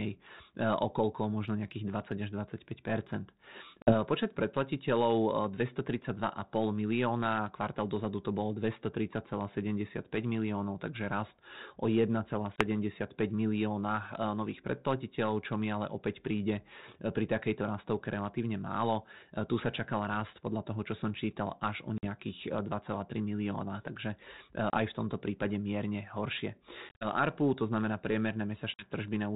menej E, okolko možno nejakých 20 až 25 e, Počet predplatiteľov 232,5 e, milióna, kvartál dozadu to bolo 230,75 miliónov, takže rast o 1,75 milióna nových predplatiteľov, čo mi ale opäť príde pri takejto rastovke relatívne málo. Tu sa čakal rast podľa toho, čo som čítal, až o nejakých 2,3 milióna, takže aj v tomto prípade mierne horšie. ARPU, to znamená priemerné mesačné tržby na